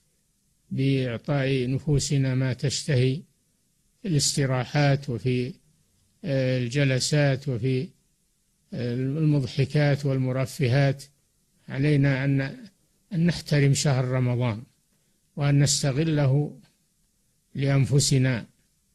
بإعطاء نفوسنا ما تشتهي في الاستراحات وفي آه، الجلسات وفي آه، المضحكات والمرفهات علينا أن أن نحترم شهر رمضان وأن نستغله لأنفسنا